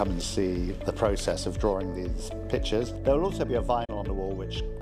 come and see the process of drawing these pictures. There will also be a vinyl on the wall which